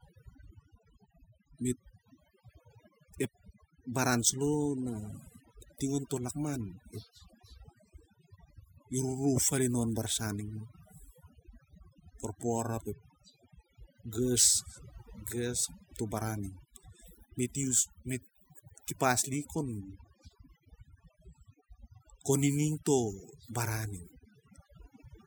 Ep baran saloh na ting onto lakman, iru ruh falinon barsan ning, ep porpor ap ep ghe's. Me't kipas liki khon ining foh baran ning.